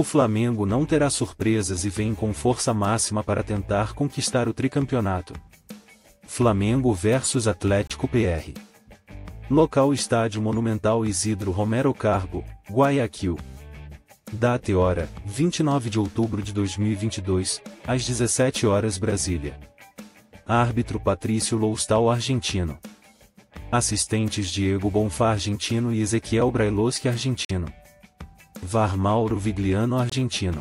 Flamengo não terá surpresas e vem com força máxima para tentar conquistar o tricampeonato. Flamengo versus Atlético PR. Local Estádio Monumental Isidro Romero Carbo, Guayaquil. Data e hora, 29 de outubro de 2022, às 17 horas Brasília. Árbitro Patrício Loustal argentino. Assistentes Diego Bonfá argentino e Ezequiel Brailovski argentino. VAR Mauro Vigliano argentino.